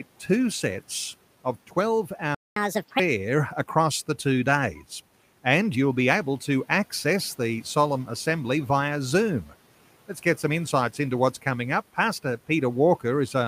two sets of 12 hours of prayer across the two days. And you'll be able to access the solemn assembly via Zoom. Let's get some insights into what's coming up. Pastor Peter Walker is a